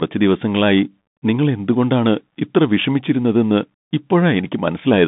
കുറച്ച് ദിവസങ്ങളായി നിങ്ങൾ എന്തുകൊണ്ടാണ് ഇത്ര വിഷമിച്ചതിരുന്നത് എന്ന് ഇപ്പോഴാ എനിക്ക് മനസ്സിലായത്.